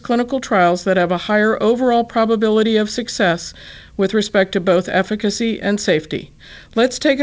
clinical trials that have a higher overall probability of success with respect to both efficacy and safety. Let's take